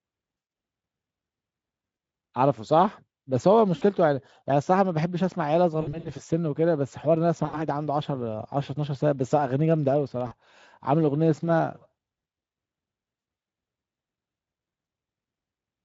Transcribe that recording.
عارفه صح بس هو مشكلته يعني يعني الصراحة ما بحبش اسمع عيال اصغر مني في السن وكده بس حوار ان انا اسمع واحد عنده 10 10 12 سنة بس اغانيه جامدة قوي صراحة عامل اغنية اسمها